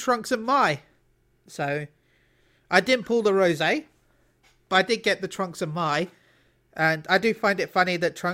Trunks and Mai. So I didn't pull the Rose, but I did get the Trunks and Mai and I do find it funny that Trunks